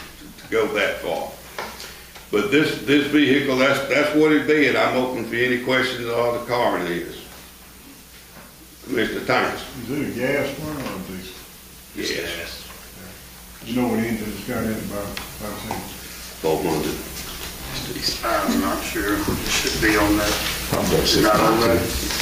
go that far. But this, this vehicle, that's, that's what it did. I'm open for any questions on the car it is. Mr. Thomas. Is it a gas one or a diesel? Yes. You know what engine it's got in about by, Four hundred. I'm not sure. It should be on that. Probably It's not on